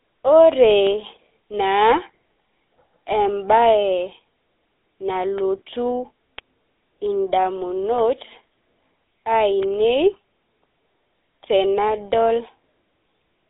Ore na embae nalotu ndamunot ainei tanadol